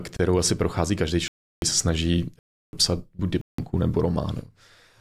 kterou asi prochází každý člověk, se snaží dopsat buď diplomku nebo román.